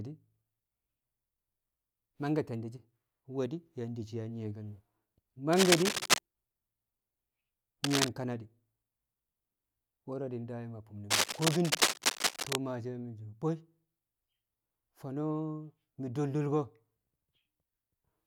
di̱ mangke te̱ndi̱ shi̱ nwe di̱ yang de yang nyi̱ye̱ke̱l mo̱, mangke̱ di̱ nyi̱ye̱n Kanadi, wo̱ro̱ de̱ daa yṵm a fi̱m ne̱ me̱, kuwokin tu̱u̱ maashi̱ e̱ mu̱ so̱ bwo̱ị. Fo̱no̱ mi̱ dol dol ko?